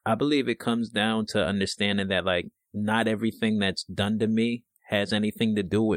I believe it comes down to understanding that like not everything that's done to me has anything to do with